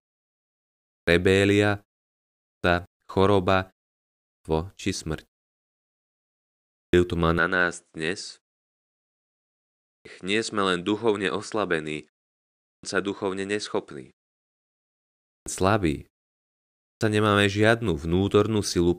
rebélia, slepota, choroba, otroctvo či smrť. vplyv to má na nás dnes? hriech nie sme len duchovne oslabení, dokonca duchovne neschopní. slabí, ale nemáme žiadnu vnútornú silu